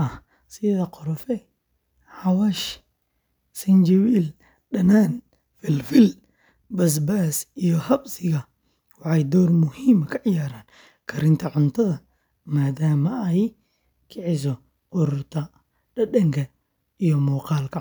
ah sida qorfe, xawaash, sinjibiil, dhanaan, filfil, basbaas, iyo habsiga waxay door muhiim ah ka ciyaaraan karinta cuntada maadaama ay kiciso urta, dhadhanka, iyo muuqaalka